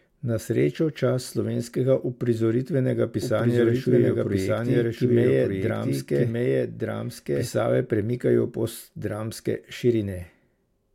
Na srečo čast slovenskega uprizoritvenega pisanja rešujejo projekti, ki meje dramske pisave premikajo v postdramske širine.